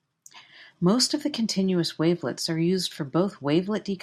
Most of the continuous wavelets are used for both wavelet